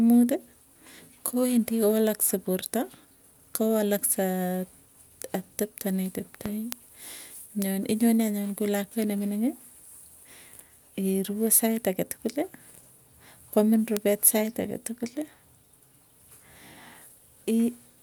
muuti, kowendi kowalaksei porta, kowalaskei atepto neiteptai. Inyoni anyun kuu lakweet nemining'ii, irue sait ake tukluli koamin rupet sait ake tukuli.